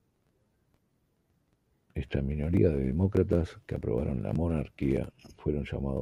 Esta minoría de demócratas que aprobaron la monarquía fueron llamados